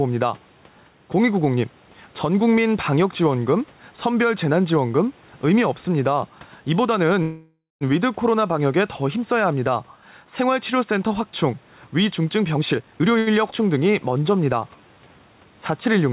봅니다. 0290님, 전 국민 방역 지원금, 선별 재난 지원금, 의미 없습니다. 이보다는 위드 코로나 방역에 더 힘써야 합니다. 생활치료센터 확충, 위중증 병실, 의료인력 확충 등이 먼저입니다. 4716님,